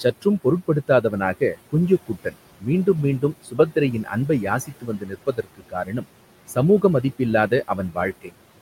சற்றும் பொருட்படுத்தாதவனாக குஞ்சுக்குட்டன் மீண்டும் மீண்டும் சுபத்திரையின் அன்பை யாசித்து வந்து நிற்பதற்குக் காரணம் சமூக மதிப்பில்லாத அவன் வாழ்க்கை.